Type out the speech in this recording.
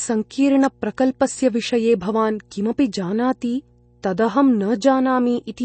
बृहत्सङ्कीर्णप्रकल्पस्य विषये भवान् किमपि जानाति तदहं न जानामि इति